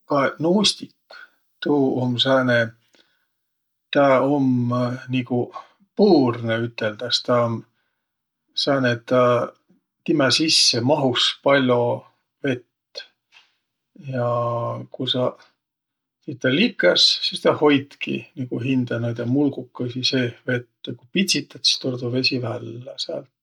Kaeq, nuustik, tuu um sääne, tä um niguq puurnõ üteldäs. Tä um sääne, et tä, timä sisse mahus pall'o vett. Ja ku sa tiit tä likõs, sis tä hoitki nigu hindä naidõ mulgukõisi seeh vett ja ku pitsität, sis tulõ tuu vesi vällä säält.